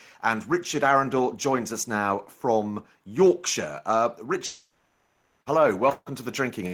And Richard Arundel joins us now from Yorkshire. Uh, hello, welcome to the drinking